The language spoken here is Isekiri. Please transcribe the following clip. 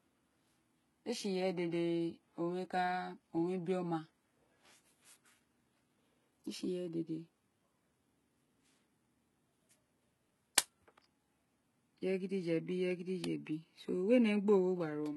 ee tsi ireye dede owun re ka bi oma ee tsi ireye dédè ireye gidiye bi ireye gidije éè bí we nemi gbí ogho gbà ra